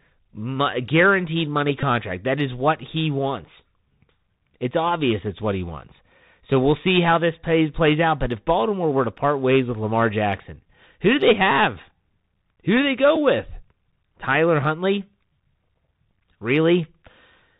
guaranteed money contract. That is what he wants. It's obvious it's what he wants. So we'll see how this plays plays out. But if Baltimore were to part ways with Lamar Jackson, who do they have? Who do they go with? Tyler Huntley? Really?